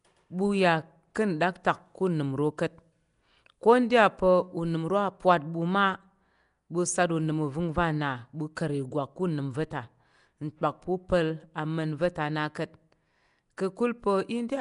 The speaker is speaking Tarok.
ɓu ya ka̱ daktak ka̱ unəm ro ka̱t ko nda ya pa̱ unəm ro a pwat ɓu ma ɓu sat unəm uvəngva̱ na ɓu ƙar igwak ku nəm vata mpak pa̱ u pal aman va̱ta ana ka̱t ka̱kul pa̱ i nda